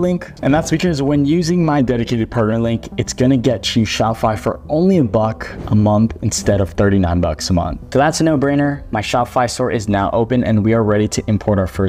link. And that's because when using my dedicated partner link, it's gonna get you Shopify for only a buck a month instead of 39 bucks a month. So that's a no-brainer. My Shopify store is now open and we are ready to import our first